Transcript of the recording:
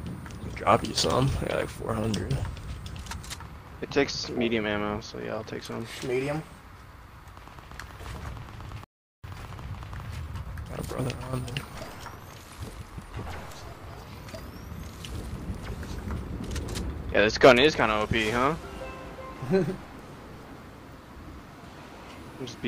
Drop you some. I got like 400. It takes medium ammo, so yeah, I'll take some. Medium? Got a brother on there. Yeah, this gun is kind of OP, huh? I'm just